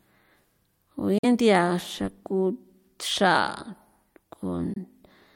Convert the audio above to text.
o bien nthia xraku xra ku